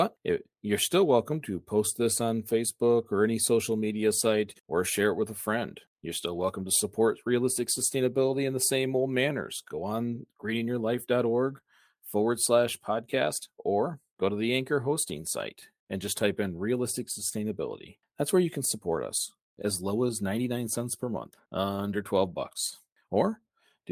But it, eh, you're still welcome to post this on Facebook or any social media site or share it with a friend. You're still welcome to support realistic sustainability in the same old manners. Go on greeningyourlife.org forward slash podcast or go to the Anchor hosting site and just type in realistic sustainability. That's where you can support us as low as 99 cents per month, uh, under 12 bucks. Or do